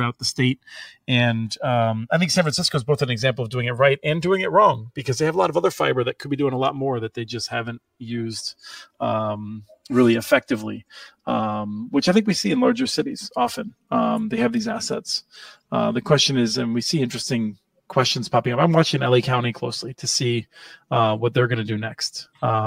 the state. And um, I think San Francisco is both an example of doing it right and doing it wrong because they have a lot of other fiber that could be doing a lot more that they just haven't used. Um, really effectively, um, which I think we see in larger cities often. Um, they have these assets. Uh, the question is, and we see interesting questions popping up. I'm watching LA County closely to see uh, what they're going to do next.